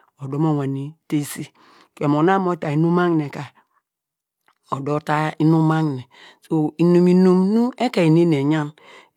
mo wane ta esi, kemu onu abo kumu ta inum magne ka odo taa inum magne, inum inum nu ekien neni eyan,